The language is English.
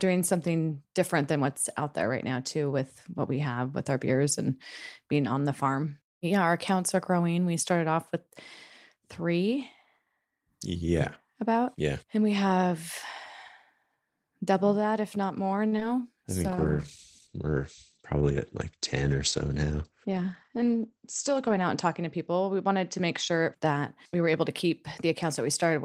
doing something different than what's out there right now too with what we have with our beers and being on the farm. Yeah, our accounts are growing. We started off with three. Yeah. About. Yeah. And we have double that, if not more now. I think so. we're we're probably at like 10 or so now. Yeah. And still going out and talking to people. We wanted to make sure that we were able to keep the accounts that we started